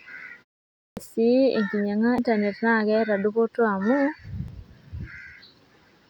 sii enkinyang'a Internet na keeta dupoto amu,